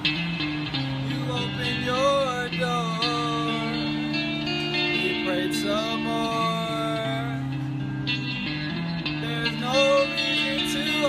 hurt some more. There's no reason to